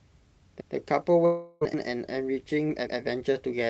the couple an enriching adventure together